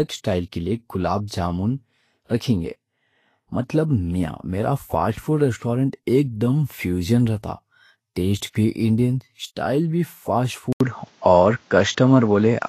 اسٹائل کے لیے گلاب جامون رکھیں گے۔ مطلب میاں، میرا فاسٹ فوڈ ریسٹورنٹ ایک دم فیوژن رہتا۔ ٹیسٹ بھی انڈین اسٹائل بھی فاسٹ فوڈ، اور کسٹمر بولے